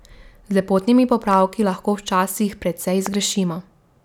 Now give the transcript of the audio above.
Z lepotnimi popravki lahko včasih precej zgrešimo.